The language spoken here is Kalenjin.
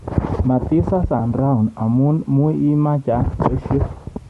matisasa rauni amu muimecha pesio